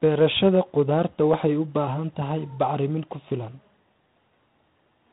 Beerashada khudaarta waxay u baahan tahay bacrimin ku filan.